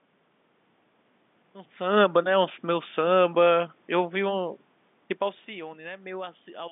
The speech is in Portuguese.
um samba, né? Um meu samba. Eu vi um tipo Alcione, né? Meu Alci-